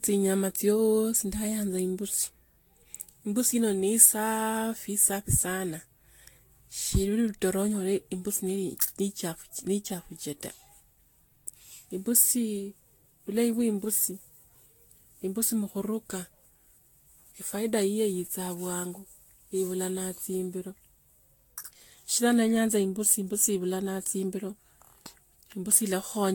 Mchinyama chwooosi nayaanza imbusi. Imbusi ino ni isaaafi isafi sana. Sheli ulotona unyole imbusi ne chafu che ne chafuche taa. Imbusiii bulai bwa imbusi, imbusi mukhuruka, ifauda iyo icha bwangu iphulala timbiro. Sikila niyaanza imbusi mbusi ibulana timbiro, imbusi ilakhonye